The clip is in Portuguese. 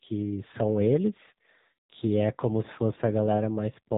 que são eles, que é como se fosse a galera mais